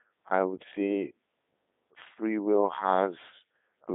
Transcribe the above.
I would say free will has a